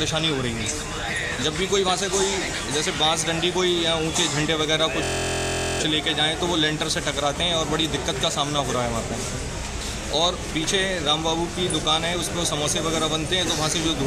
परेशानी हो रही है जब भी कोई वहाँ से कोई जैसे बांस डंडी कोई या ऊंचे झंडे वगैरह कुछ हाँ। लेके जाएं तो वो लेंटर से टकराते हैं और बड़ी दिक्कत का सामना हो रहा है वहाँ पर और पीछे राम बाबू की दुकान है उसमें समोसे वगैरह बनते हैं तो वहाँ से जो